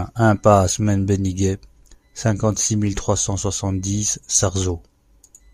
impasse Men Beniguet, cinquante-six mille trois cent soixante-dix Sarzeau